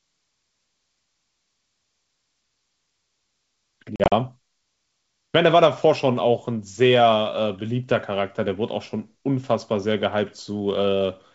Ja. Ich meine, der war davor schon auch ein sehr äh, beliebter Charakter. Der wurde auch schon unfassbar sehr gehypt zu äh,